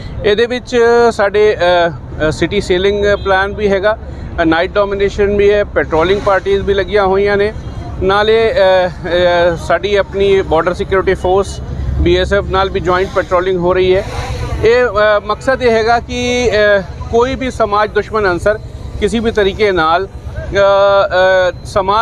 ਇਹਦੇ ਵਿੱਚ ਸਾਡੇ ਸਿਟੀ ਸੇਲਿੰਗ ਪਲਾਨ ਵੀ ਹੈਗਾ ਨਾਈਟ ਡੋਮੀਨੇਸ਼ਨ ਵੀ ਹੈ ਪੈਟਰੋਲਿੰਗ ਪਾਰਟੀਆਂ ਵੀ ਲੱਗੀਆਂ ਹੋਈਆਂ ਨੇ ਨਾਲੇ ਸਾਡੀ ਆਪਣੀ ਬਾਰਡਰ ਸਿਕਿਉਰਿਟੀ ਫੋਰਸ ਬੀਐਸਐਫ ਨਾਲ ਵੀ ਜੁਆਇੰਟ ਪੈਟਰੋਲਿੰਗ ਹੋ ਰਹੀ ਹੈ ਇਹ ਮਕਸਦ ਇਹ ਹੈਗਾ ਕਿ ਕੋਈ ਵੀ ਸਮਾਜ ਦੁਸ਼ਮਣ ਅੰਸਰ ਕਿਸੇ ਵੀ ਤਰੀਕੇ ਨਾਲ ਸਮਾਜ